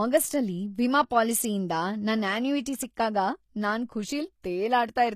ಆಗಸ್ಟಲ್ಲಿ ವಿಮಾ ಪಾಲಿಸಿಯಿಂದ ನನ್ ಅನ್ಯೂಇಟಿ ಸಿಕ್ಕಾಗ ನಾನ್‌ ಖುಷಿಲ್‌ ತೇಲಾಡ್ತಾ